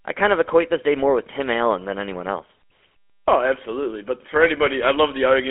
I kind of equate this day more with Tim Allen than anyone else. Oh, absolutely. But for anybody, I love the argument